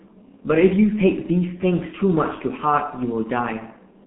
but if you take these things too much to heart you will die